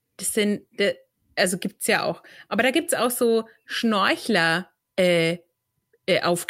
das sind, also gibt es ja auch, aber da gibt es auch so Schnorchler-Aufkleber. Äh,